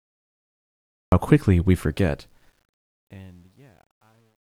"How Quickly We Forget," and yeah, I